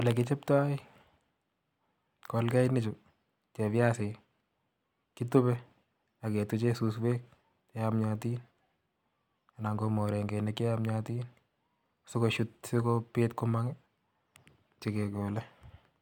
Olekichoptoi kolkeinichu chueb biasi kitube ak ketuchen suswek cheyomnyotin anan ko moreng'enik cheyomnyotin sikobiit komong chekekole.